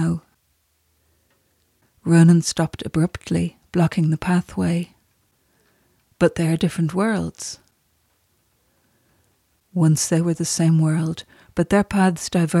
Ronan stopped abruptly, blocking the pathway. But they are different worlds. Once they were the same world, but their paths